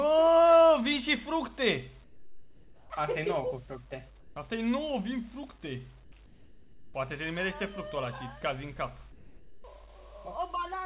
Bă, vin și fructe! Asta e nouă cu fructe. Asta e nouă, vin fructe. Poate te nimerește fructul ăla și cazi în cap. O, o banană!